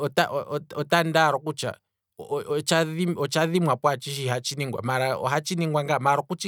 ota ndi ala okutya, otsha dhimwapo atshishe ihatshi ningwa, maala oha tshi ningwa ngaa. maala okutya